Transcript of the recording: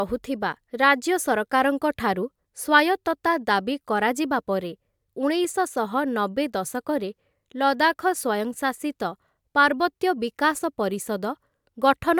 ରହୁଥିବା ରାଜ୍ୟ ସରକାରଙ୍କ ଠାରୁ ସ୍ୱାୟତ୍ତତା ଦାବି କରାଯିବା ପରେ, ଉଣେଇଶଶହ ନବେ ଦଶକରେ ଲଦାଖ ସ୍ୱୟଂଶାସିତ ପାର୍ବତ୍ୟ ବିକାଶ ପରିଷଦ ଗଠନ